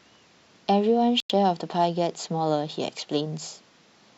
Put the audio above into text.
everyone's share of the pie gets smaller he explains